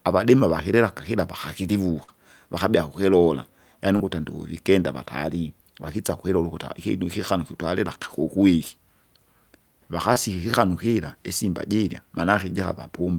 avadima vakililaka kira pakakirivuka, vakabia kukirura, yaani ukuta nduvuvikenda vatari, vakitsa ukiruwa ukuta ikidu kikanu kutwalila akakukwiki, vakasiki ikikanu kira isimba jirya, manake injaha